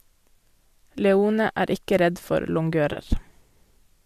Leone er ikke redd for longører.